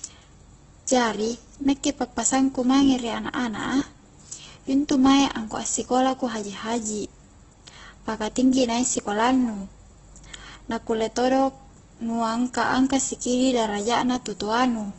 jari, nakke pa'pasangku mange ri anak-anak a intu mae angkua assikola ko haji-haji paka tinggi i naik sikolannu na kulle todo nu angka-angka sikiddi deraja' na tu toa nu